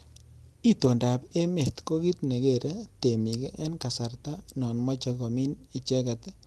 itondap emet kokiii nekikere eng yanegit